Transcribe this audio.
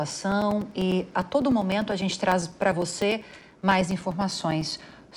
situação e a todo momento a gente traz para você mais informações